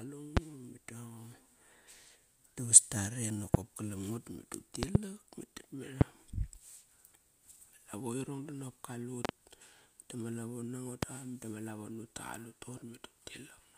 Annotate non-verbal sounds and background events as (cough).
kalengo, meda, meda vas tare nokop galam ngo. Da meda utilak. ma lavo irong dinop kalut. (unintelligible) da qalut toqori meda utilak